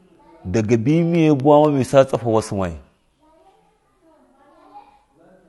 dagabi mɨya buwama tsafa wasinai